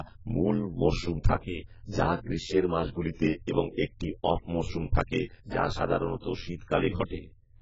মূল মরসুম থাকে, যা গ্রীষ্মের মাসগুলিতে এবং একটি অফ মরসুম থাকে, যা সাধারণত শীতকালে ঘটে।